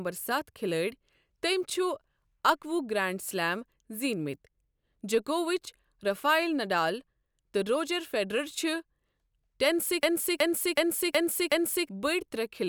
Number ستھ کھلٲڑؠ تٔمؠ چھِ اکوُہ گرٛینٛڈ سلیم زیٖنؠ مٕتؠ۔ جوکووِچ، رَفایل نڈال تہٕ روجر فیڈرر چھِ ٹینِسٕکؠ بٔڈؠ ترٛےٚ